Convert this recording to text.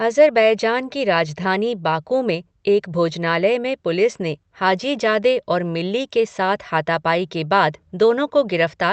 Azerbaijan की राजधानी Baku में एक भोजनालय में पुलिस ने हाजीजादे और मिल्ली के साथ हाथापाई के बाद, दोनों को गिरफ्तार